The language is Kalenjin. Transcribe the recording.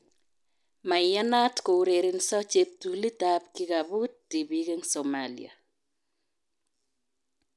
Maiyanat kourerenso cheptulit ab kikabut tibiik eng Somalia